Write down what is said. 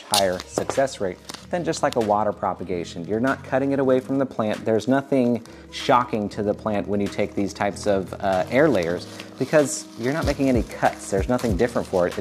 higher success rate than just like a water propagation. You're not cutting it away from the plant. There's nothing shocking to the plant when you take these types of uh, air layers because you're not making any cuts. There's nothing different for it.